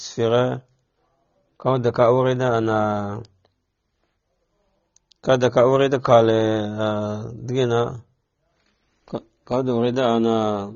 fighe, ka ka wude ɗa wura ɗa anna kaɗe ana digana to kawuɗe wure de ana